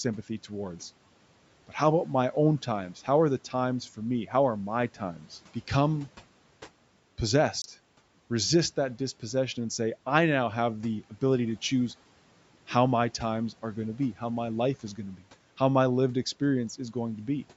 sympathy towards. But how about my own times? How are the times for me? How are my times? Become possessed. Resist that dispossession and say, I now have the ability to choose how my times are going to be, how my life is going to be, how my lived experience is going to be.